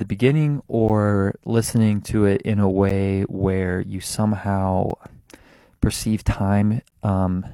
the beginning or listening to it in a way where you somehow perceive time um,